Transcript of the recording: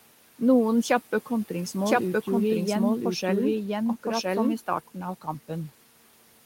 Noen kjappe kontringsmål utgjorde igjen forskjellen, akkurat som i starten av kampen.